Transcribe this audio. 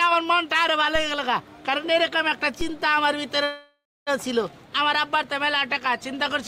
আমার মনটা আরও ভালো হয়ে গেল কারণ এরকম একটা চিন্তা আমার ভিতরে ছিল আমার আব্বার তো মেলা টাকা চিন্তা